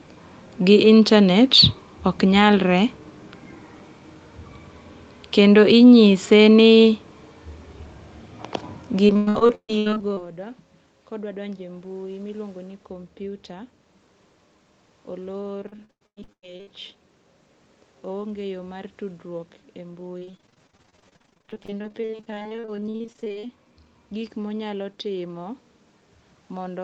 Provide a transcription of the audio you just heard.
gi internet ok nyalre. Kendo inyise ni gima otiyo godo kodwadonjo e mbui miluongo ni kompyuta olor nikech oonge yo mar tudruok e mbui. To kendo piny kanyo onyise gik monyalo timo mondo